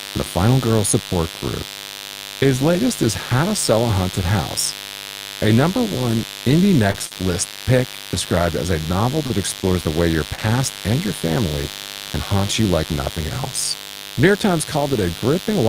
and The Final Girl Support Group. His latest is How to Sell a Haunted House, a number one Indie Next list pick described as a novel that explores the way your past and your family can haunt you like nothing else. The New York Times called it a gripping,